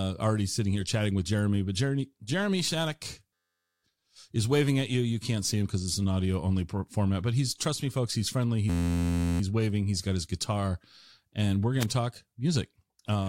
already sitting here chatting with Jeremy, but Jeremy Jeremy Shanok is waving at you. You can't see him because it's an audio only format, but he's trust me, folks. He's friendly. He's waving. He's got his guitar, and we're going to talk music. Uh,